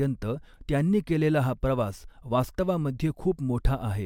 त्यांनी केलेला हा प्रवास वास्तवामध्ये खूप मोठा आहे.